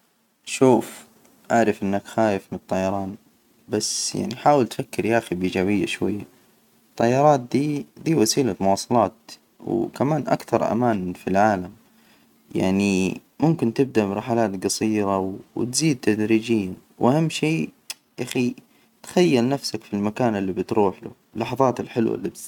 شوف، أعرف إنك خايف من الطيران، بس يعني حاول تفكر يا أخي بإيجابية شوية، الطيارات دي- دي وسيلة مواصلات، وكمان أكثر أمان في العالم، يعني ممكن تبدأ برحلات جصيرة وتزيد تدريجيا، وأهم شي يا أخي تخيل نفسك في المكان اللي بتروحله، اللحظات الحلوة اللي